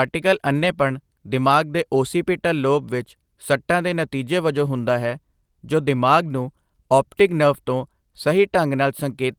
cortical ਅੰਨ੍ਹੇਪਣ ਦਿਮਾਗ ਦੇ ਓਸੀਪੀਟਲ ਲੋਬ ਵਿੱਚ ਸੱਟਾਂ ਦੇ ਨਤੀਜੇ ਵਜੋਂ ਹੁੰਦਾ ਹੈ, ਜੋ ਦਿਮਾਗ ਨੂੰ ਆਪਟਿਕ ਨਰਵ ਤੋਂ ਸਹੀ ਢੰਗ ਨਾਲ ਸੰਕੇਤਾਂ